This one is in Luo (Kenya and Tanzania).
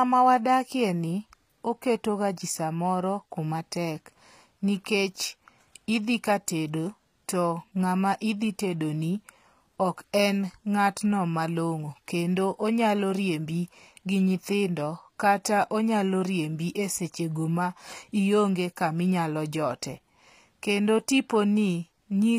mawadakie ni oketo ga ji samoro kuma tek Nikech idhi ka tedo to ng'ama idhi tedoni ok en ng'atno malong'o kendo onyalo riembi gi nyithindo kata onyalo riembi e seche go ma ionge kama inyalo jotie. Kendo tipo ni